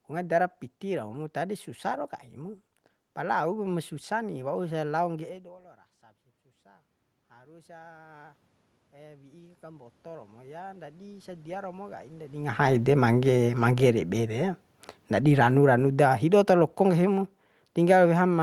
unga dawara piti raumu tiara di susa rau kaimu pala au pu ma susah ni waursa lao ngge'e do'o lao rasap sim susah harusa wi'i kamboto romo ya ndadi sadia romo kai ndadi ngaha ede mangge mangge rebe de ndadi ranu ranu da hido taho loko nggahi mu tinggal weha mangge